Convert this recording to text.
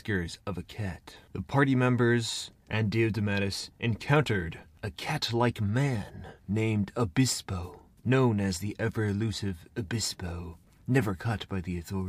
whiskers of a cat. The party members and Diodomatus encountered a cat-like man named Obispo, known as the ever-elusive Obispo, never caught by the